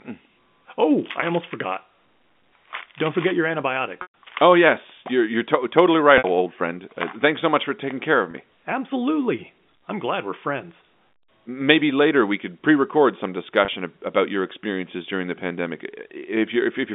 Oh, I almost forgot. Don't forget your antibiotics. Oh yes, you're you're to- totally right, old friend. Uh, thanks so much for taking care of me. Absolutely. I'm glad we're friends. Maybe later we could pre-record some discussion ab- about your experiences during the pandemic, if you're if, if you're